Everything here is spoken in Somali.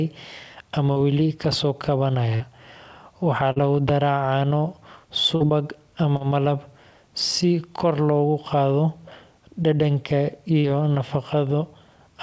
ama weli kasoo kabanaya. Waxaa lagu darraa caano, subag, ama malab, si kor loogu qaado dhadhanka iyo nafaqo